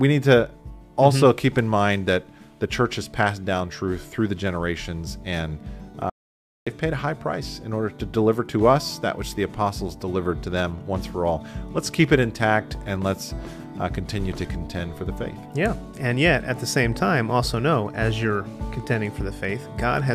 we need to also mm-hmm. keep in mind that the church has passed down truth through the generations and um, they've paid a high price in order to deliver to us that which the apostles delivered to them once for all. Let's keep it intact and let's uh, continue to contend for the faith. Yeah. And yet, at the same time, also know as you're contending for the faith, God has